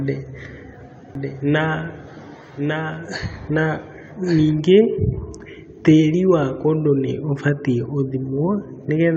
na na ningĩ tĩri wa kũndũ nĩ ũbatiĩ ũthimwo, nĩgetha